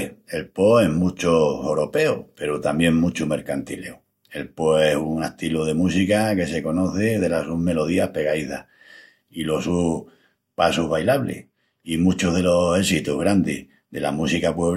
el pop es muchu horopeu peru tamién muchu mercantileu. El pop es un astilu de música que se conocí delas sus melodías apegaízas i los sus passus bailablis, i muchus delos éssitus grandis dela música